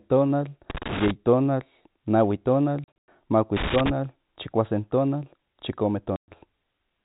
tonal yei tonal nahui tonal makuil tonal chikuasen tonal chikome tonal